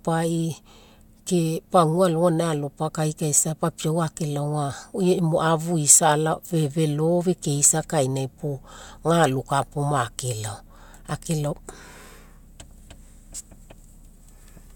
ke pagua alo gaina alopakaikaisa papiau akelao auga oi emu afu isa felo fekeisa kainai puo, ga alokapai oma akelao, akelao